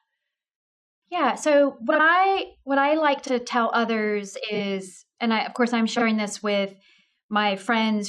Yeah, so what I what I like to tell others is and I of course I'm sharing this with my friends